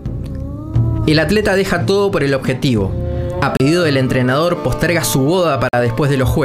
El atleta deja todo por el objetivo. A pedido del entrenador posterga su boda para después de los